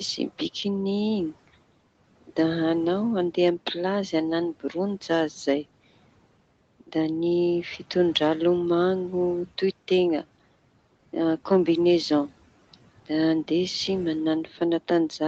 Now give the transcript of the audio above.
bikiñi iñy da añao mandeha amy plazy hañaño braonzazy zay. Da fitondra lomaño tohiteña a- kaombinaizô andesy mañano fañatanjahan-teña.